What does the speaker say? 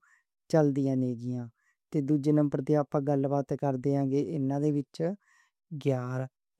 چل دیاں نیں۔ کہ دو نمبر دیاں گلاں دے وچکار کر دیا ایہناں دے وچ